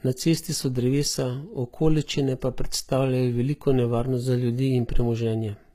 Na cesti so drevesa, okoliščine pa predstavljajo veliko nevarnost za ljudi in premoženje.